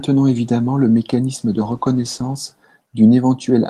maintenons évidemment le mécanisme de reconnaissance d’une éventuelle